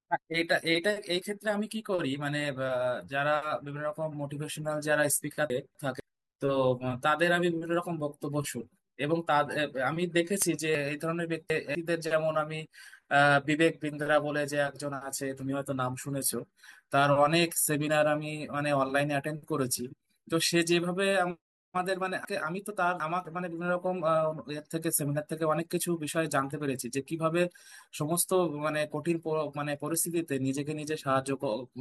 এটা এটা এই ক্ষেত্রে আমি কি করি মানে আহ, যারা বিভিন্ন রকম মোটিভেশনাল যারা স্পিকার থাকে তো আহ, তাদের আমি বিভিন্ন রকম বক্তব্য শুনি এবং তাদের আমি দেখেছি যে আহ, এই ধরনের ব্যক্তিদের যেমন আমি আহ, বিবেক বিন্দ্রা বলে যে একজন আছে তুমি হয়তো নাম শুনেছো তার অনেক সেমিনার আমি মানে অনলাইনে অ্যাটেন্ড করেছি তো সে যেভাবে আম- আমাদের মানে আমাকে আমি তো তার মানে বিভিন্ন রকম আহ, এর থেকে সেমিনার থেকে অনেক কিছু বিষয়ে জানতে পেরেছি যে কিভাবে সমস্ত মানে কঠিন প- মানে পরিস্থিতিতে নিজেকে নিজে সাহায্য ক-